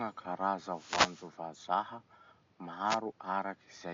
karaza voanjo vazaha maro araky zay